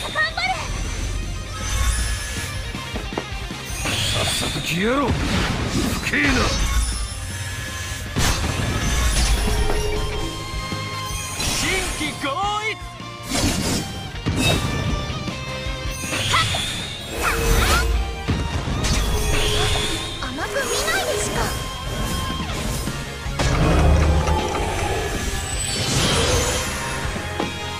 消えろ不敬な